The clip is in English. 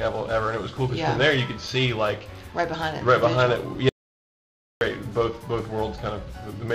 ever, ever. And it was cool because yeah. from there you could see like right behind it, right behind it, yeah, great both both worlds kind of amazing